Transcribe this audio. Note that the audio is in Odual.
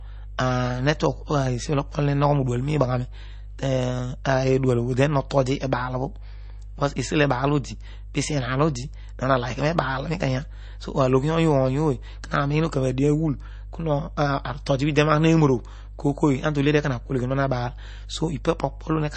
a latark esvolokpo hemogho loodual roiibaghani te- odeal obvo otodi ebaal obko cutesto ebaas odi pesi eraen odi duer eeliki rebaal oikeya solbyki ony aby, kedio otradi obho idireroa bho noro oroyh koojooy amadoledio ekomg noologh, onnma habaal solpa pokpolo ikar